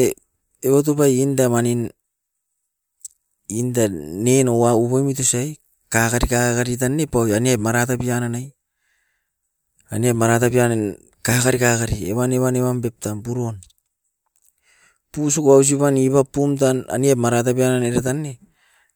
ne eva top ai inda manin indan nen noua ubaimit usai kakari kakari tan ne paui aneip maratai pian nanai, ania marata pianin kakari kakari evan, evan, evan pep tam purun. Pusuk ausipan nibap pum tan aniap marata piano nira tan ne,